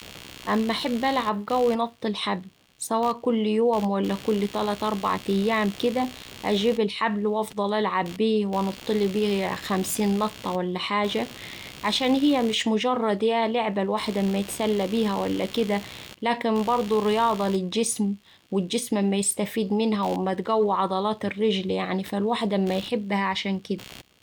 أما أحب ألعب قوي نط الحبل سواء كل يوم ولا كل تلات أربع تيام كدا أجيب الحبل وأفضل ألعب بيه وأنطلي بيه خمسين نطة ولا حاجة، عشان هيه مش مجرد إيه لعبة الواحد أما يتسلى بيها ولا كدا، لكن برده رياضة للجسم والجسم أما يستفيد منها وأما تقوي عضلات الرجل يعني، فالواحد أما يحبها عشان كدا.